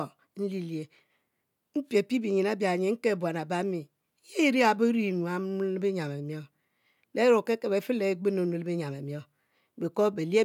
nlilie mpia binyin abia nyi nke buan abami yi eri abi yinyuam le binyiam e’mior le a're okel kel, befe le agbenu le binyiam e'mioor because belie